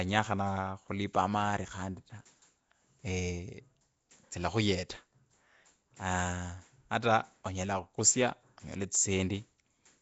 olanyakhanaa khuliva mahali handi taa tsilakhuyeta aa hata onyela khukusia onyela tsisendi.